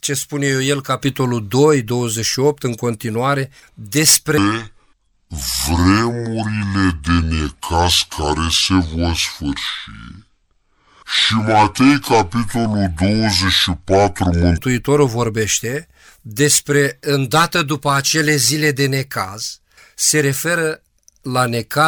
ce spune el, capitolul 2, 28, în continuare, despre vremurile de necas care se vor sfârși. Și Matei, capitolul 24, Mântuitorul vorbește despre îndată după acele zile de necaz, se referă la necazul